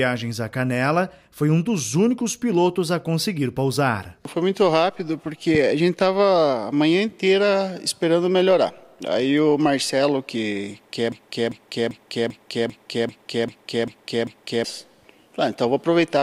viagens à Canela, foi um dos únicos pilotos a conseguir pousar. Foi muito rápido porque a gente estava a manhã inteira esperando melhorar. Aí o Marcelo, que, que é pés. Falei, ah, então vou aproveitar